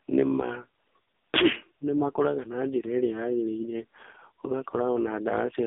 nĩmakũraga na njĩra ĩrĩa yagĩrĩire, ũgakora ona ndawa cia